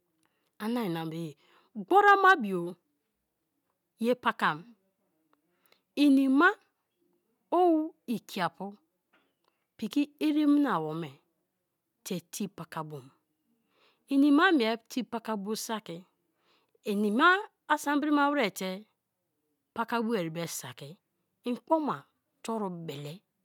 anie ani be ye, gbori ama bio ye bakan inima o ikiapu piki eremna wome te tei pakabo, ini ma mie ter pa kabo saki inimą asambrinma wer 'te paka boa be saki m kpoma tora bele